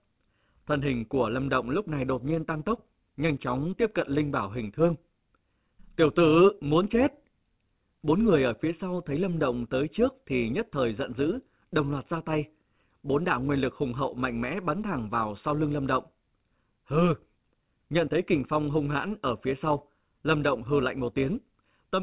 Thân hình của Lâm Động lúc này đột nhiên tăng tốc, nhanh chóng tiếp cận linh bảo hình thương. Tiểu tử muốn chết. Bốn người ở phía sau thấy Lâm Động tới trước thì nhất thời giận dữ, đồng loạt ra tay. Bốn đạo nguyên lực hùng hậu mạnh mẽ bắn thẳng vào sau lưng Lâm Động. Hừ! Nhận thấy kình phong hung hãn ở phía sau, Lâm Động hừ lạnh một tiếng. Tâm